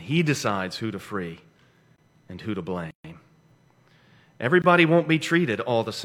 he decides who to free and who to blame. Everybody won't be treated all the